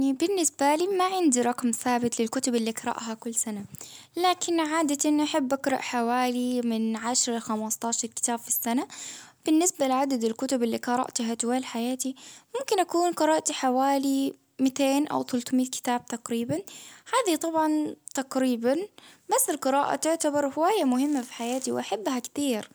بالنسبة لي ما عندي رقم ثابت للكتب اللي أقرأها كل سنة، لكن عادة أحب أقرأ حوالي من عشرة لخمسة عشر كتاب في السنة، بالنسبة لعدد الكتب اللي قرأتها طوال حياتي، ممكن أكون قرأت حوالي مأتين أو ثلثمائة كتاب تقريبا، هذه طبعا تقريبا، مثل قراءة تعتبر وهي مهمة في حياتي وأحبها كتير.